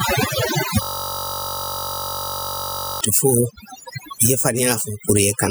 to foo, i ye faniyaa fo puru i ye kana